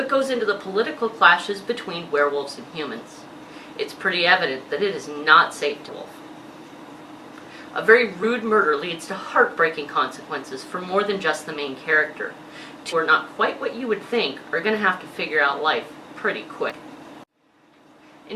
but goes into the political clashes between werewolves and humans it's pretty evident that it is not safe to werewolf. A very rude murder leads to heartbreaking consequences for more than just the main character. Two are not quite what you would think are going to have to figure out life pretty quick. In